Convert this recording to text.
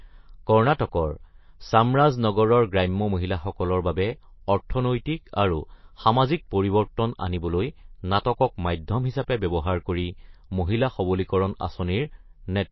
কৰ্ণাটকৰ চামৰাজনগৰৰ গ্ৰাম্য মহিলাসকলৰ বাবে অৰ্থনৈতিক আৰু সামাজিক পৰিৱৰ্তন আনিবলৈ নাটকক মাধ্যম হিচাপে ব্যৱহাৰ কৰি মহিলা সবলীকৰণ আঁচনিৰ